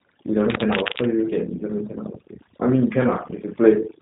eleven ten hours how do you get eleven ten hours a day I mean can ah if you play